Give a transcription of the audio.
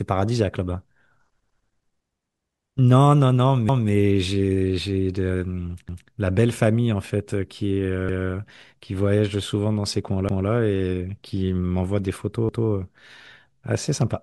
paradisiaque là-bas. Non, non, non, mais j'ai, j'ai de- mmh, la belle famille, en fait, euh, qui est, euh, qui voyage souvent dans ces coins-là et qui m'envoie des photos euh, assez sympas.